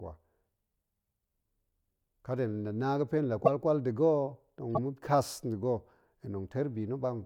nkwa kat hen la na ga̱ fe la kwal-kwal nda̱ ga̱, tong ma̱ kas nda̱ ga̱, hen tong ter bina̱ ba